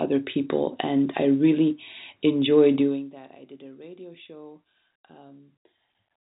other people and I really enjoy doing that. I did a radio show. Um,